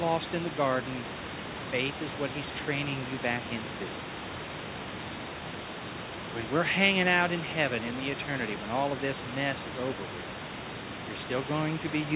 lost in the garden, and faith is what he's training you back into. When we're hanging out in heaven in the eternity, when all of this mess is over with, you're still going to be